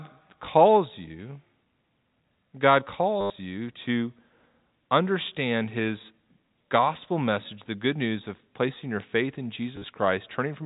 calls you, God calls you to understand his gospel message, the good news of placing your faith in Jesus Christ, turning from